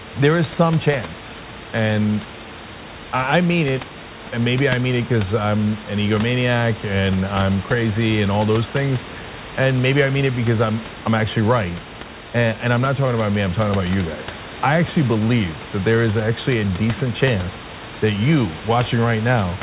there is some chance, and I mean it, and maybe I mean it because I'm an egomaniac and I'm crazy and all those things. And maybe I mean it because I'm I'm actually right and, and I'm not talking about me, I'm talking about you guys. I actually believe that there is actually a decent chance that you watching right now